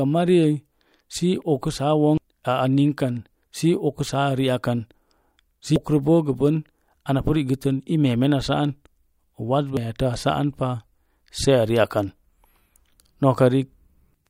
marii sə okusapu a wonkan ningkan səi okusaa ri akan okrə bo gə bən pu ri'gə tən a mee men a saan wazwai meetə a saan pa sai a ri akan noka rik